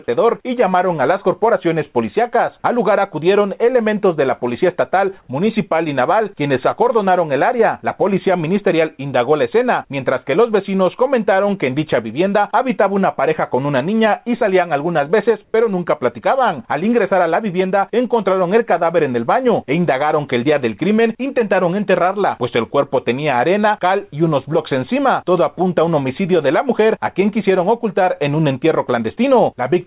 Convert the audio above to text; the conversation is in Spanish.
dor y llamaron a las corporaciones policíacas. Al lugar acudieron elementos de la Policía Estatal, Municipal y Naval, quienes acordonaron el área. La Policía Ministerial indagó la escena, mientras que los vecinos comentaron que en dicha vivienda habitaba una pareja con una niña y salían algunas veces pero nunca platicaban. Al ingresar a la vivienda, encontraron el cadáver en el baño e indagaron que el día del crimen intentaron enterrarla, puesto el cuerpo tenía arena, cal y unos bloques encima. Todo apunta a un homicidio de la mujer a quien quisieron ocultar en un entierro clandestino. La